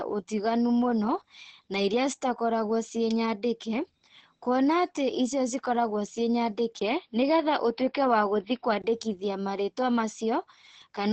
ũtiganu mũno, nairia citakoragwo ciĩ nyandĩke, kuona atĩ icio cikoragwo ciĩ nyandĩke nĩgetha ũtwĩke wa guthiĩ kũandĩkithia marĩtwa macio,